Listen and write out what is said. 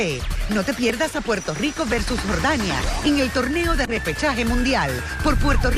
No te pierdas a Puerto Rico versus Jordania en el torneo de repechaje mundial por Puerto